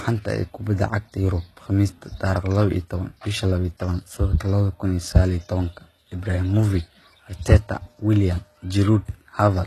xanta ah ee kubada cagta Yurub Khamiista 12.12.2019: Ibrahimovic, Arteta, Willian, Giroud, Pogba, Havertz,